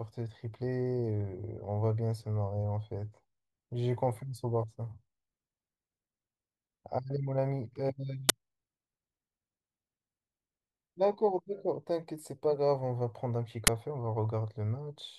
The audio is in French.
remporter le triplé. euh, on va bien se marrer en fait. J'ai confiance au Barça. Allez, mon ami. euh, D'accord, d'accord, t'inquiète, c'est pas grave, on va prendre un petit café, on va regarder le match.